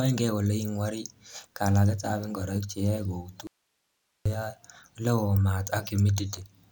stoengei oleingwori, kalaget ab ingoroik cheyoe koutut oleo maat ak humidity